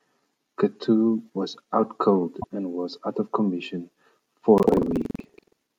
Coutu was out cold and was out of commission for a week.